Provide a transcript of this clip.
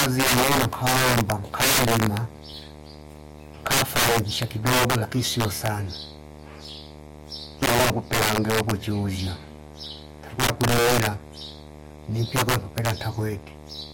Kazi yanei nakaomba kalima kafa nikisha kidogo lakini sio sana keuno kupelange uko chuzsha yakulimila nimpiya yakwe yakupela ntakweti